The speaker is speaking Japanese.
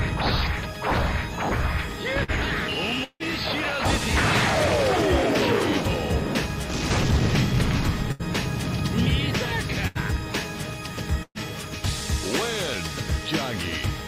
Joggy.